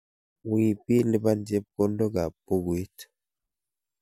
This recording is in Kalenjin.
Wiy bi lipan chepkondokab bukuit.